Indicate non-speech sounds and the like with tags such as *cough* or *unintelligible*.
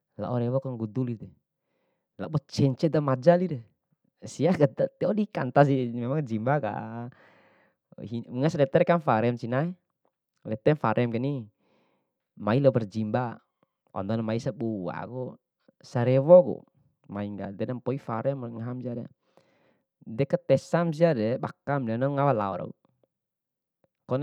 Lao re wo kandudure, lao cence damaja walire siaka tiwau dikantasi *unintelligible* jimbaka. Wunga silete dekamu fare cina, letemu fare keni, mai lalo para jimba, andona mai sabuaku sarewoku mainka ntene mpoi faremu ngaham siare, de katesam siare, bakamde indona ngawa lao rau. Konem